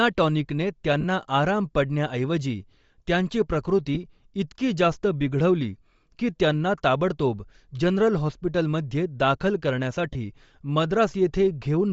टॉनिकने त्यांना आराम पडण्याऐवजी त्यांची प्रकृती इतकी जास्त बिघडवली, की त्यांना ताबडतोब जनरल हॉस्पिटलमध्ये दाखल करण्यासाठी मद्रास येथे घेऊन